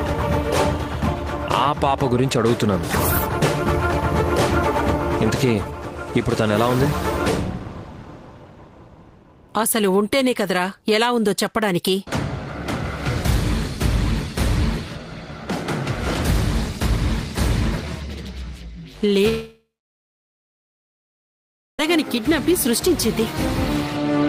ఆ పాప గురించి అడుగుతున్నాను ఇంతకీ ఇప్పుడు తను ఎలా ఉంది అసలు ఉంటేనే కదరా ఎలా ఉందో చెప్పడానికి లేని జరగని కిడ్నాప్ని సృష్టించింది